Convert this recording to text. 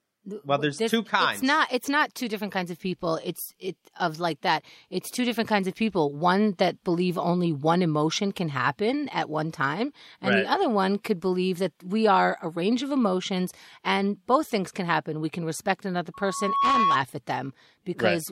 well there's two kinds it's not it's not two different kinds of people it's it of like that it's two different kinds of people one that believe only one emotion can happen at one time and right. the other one could believe that we are a range of emotions and both things can happen we can respect another person and laugh at them because